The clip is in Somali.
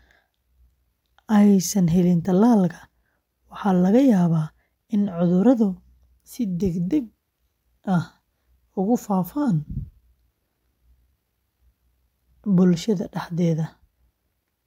aysan helin tallaalka, waxaa laga yaabaa in cudurradu si degdeg ah ugu faafaan bulshada dhexdeeda,